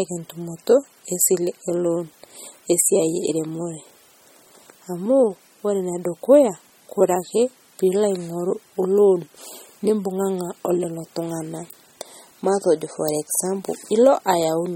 entumoto esilee e loan esiai eremoree, amu ore nedukuya kore ake piilo aing'oruu piilo nimbung'ang'a oleloo tung'ana matejo for example, ilo ayau